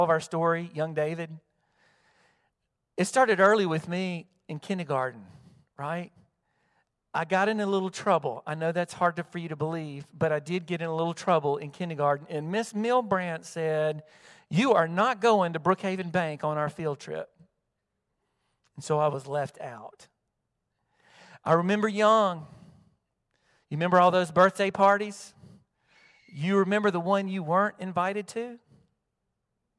of our story, young David? It started early with me in kindergarten, right? I got in a little trouble. I know that's hard to, for you to believe, but I did get in a little trouble in kindergarten. And Miss Milbrandt said, You are not going to Brookhaven Bank on our field trip. And so I was left out. I remember young. You remember all those birthday parties? You remember the one you weren't invited to?